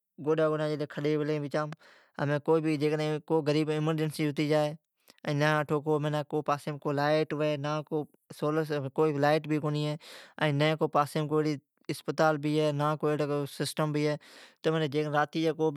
گوڈی جڈی کھڈی پلی ھی بچمان۔ ھمین جکو کوئی بھی غریب ایمرجنسی ھتی جا تو۔ نا پاسیم لائیٹ یا سولر سسٹم ھوی نا پاسیم کو ایڑی اسپتال بھی ہے۔